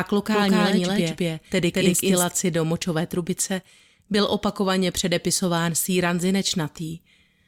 k lokální léčbě, tedy k instilaci do močové trubice, byl opakovaně předepisován síran zinečnatý,